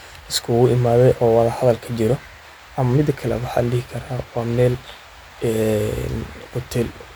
liskugu imade oo wadal hadal kajiro ama mid kale waxaa ladhihi karaa waa Mel ee